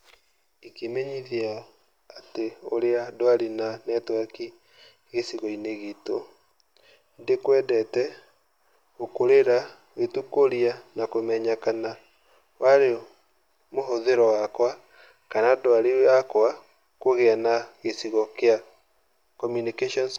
Ndingĩmenyithia atĩ ũria ndwari na netiwaki gicigoini gitu, ndĩkwendete gũkũrĩra gĩtũkũria na kũmenya kana warĩ mũhũthĩro wakwa kana ndwari yakwa kũgĩa na gĩcigo kĩa communication